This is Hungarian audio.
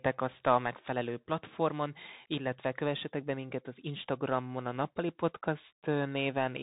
azt a megfelelő platformon, illetve kövessetek be minket az Instagramon a Nappali Podcast néven,